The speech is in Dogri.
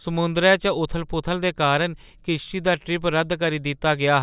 समुंदरै च उथल-पुथल दे कारण किश्ती दा ट्रिप रद्द करी दित्ता गेआ